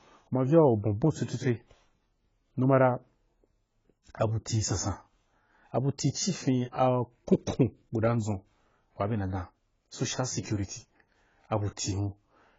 ma vyau u bunbun tswe tswetswe numa ra abu tii sansan abu tii ci fin a konkon guda dʒun waa be na dan social security abu tii hun